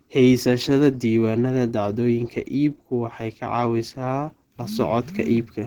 Haysashada diiwaannada dhacdooyinka iibku waxay ka caawisaa la socodka iibka.